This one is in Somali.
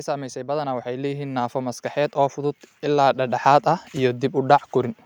saamaysay badanaa waxay leeyihiin naafo maskaxeed oo fudud ilaa dhexdhexaad ah iyo dib u dhac korriin.